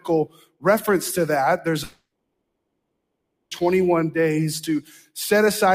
reference to that. There's 21 days to set aside